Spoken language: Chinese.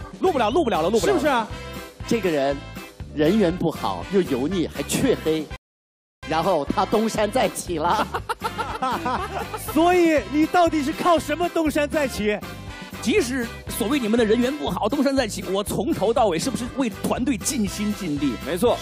录不了，录不了了，录不了！是不是？这个人，人缘不好，又油腻，还缺黑。然后他东山再起了。所以你到底是靠什么东山再起？即使所谓你们的人缘不好，东山再起，我从头到尾是不是为团队尽心尽力？没错，